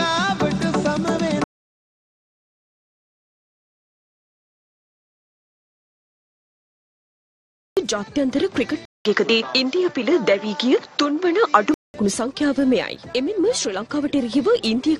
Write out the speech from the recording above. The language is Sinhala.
ලංකාවට සමවෙනා ජාත්‍යන්තර ක්‍රිකට් තරගයකදී ඉන්දිය පිළ දැවී ගිය තුන්වන අඩුම ලකුණු සංඛ්‍යාව මෙයයි. එමෙන්ම ශ්‍රී ලංකාවට එරෙහිව ඉන්දිය